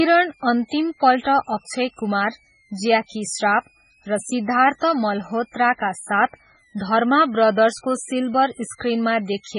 किरण अन्तिमपल्ट अक्षय कुमार, ज्याकी श्राफ र सिद्धार्थ मल्होत्राका साथ धर्मा ब्रदर्सको सिल्वर स्क्रिनमा देखिएका